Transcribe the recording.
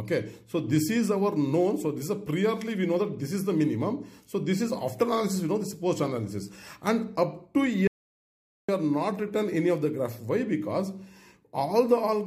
okay so this is our known so this is a pre-early we know that this is the minimum so this is after analysis we know this post analysis and up to n are not written any of the graph why because all the